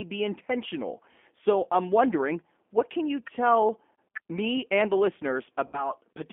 be intentional. So I'm wondering, what can you tell me and the listeners about